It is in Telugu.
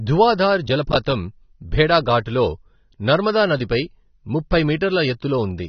ధువాధార్ జలపాతం భేడాఘాట్ లో నర్మదా నదిపై ముప్పై మీటర్ల ఎత్తులో ఉంది.